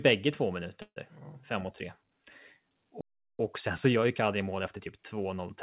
bägge två minuter. Mm. Fem och tre. Och sen så gör ju Kadri mål efter typ 2.03